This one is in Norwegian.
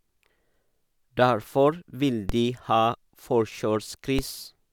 Derfor vil de ha forkjørskryss.